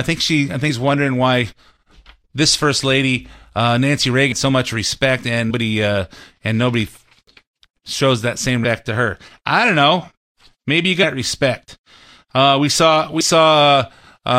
think she I think she's wondering why this first lady, uh, Nancy Reagan, so much respect, and nobody uh, and nobody shows that same respect to her. I don't know. Maybe you got that respect. Uh, we saw we saw